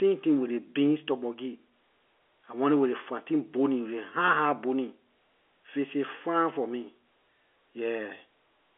same thing with the beans turborgee I want it with ley fanti bonnie ley hard hard bonnie fix it fine for me, yeah